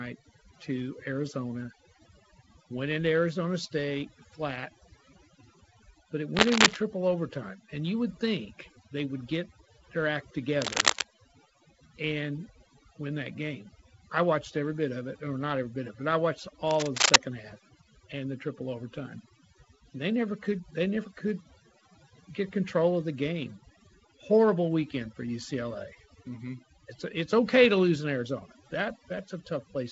night to Arizona, went into Arizona State flat, but it went into triple overtime. And you would think they would get their act together and win that game. I watched every bit of it, or not every bit of it, but I watched all of the second half and the triple overtime. And they never could, they never could get control of the game. Horrible weekend for UCLA. Mm-hmm. It's it's okay to lose in Arizona. That that's a tough place